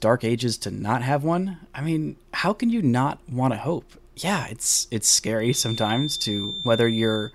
dark ages to not have one, I mean, how can you not want to hope? Yeah, it's it's scary sometimes to whether you're,